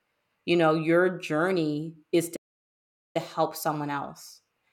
You know, your journey is to help someone else.